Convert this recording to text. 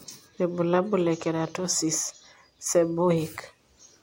Ibulabul le Keratosis, seborrheic.